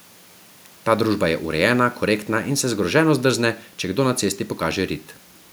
Ta družba je urejena, korektna in se zgroženo zdrzne, če kdo na cesti pokaže rit.